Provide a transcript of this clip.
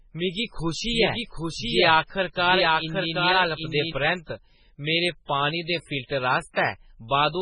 मिगी खुशी ऐ जे आखरकार इन्नी मती निहालप दे परैंत्त मेरे पानी दे फिल्टर आस्तै बाद्धू